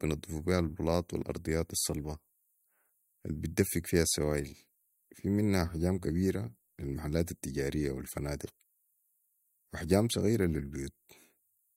بنضفو بيها البلاط والارضيات الصلبه البتدفق فيها السوايل. في منها احجام كبير لي المحلات التجاريه والفنادق واحجام صغيره للبيوت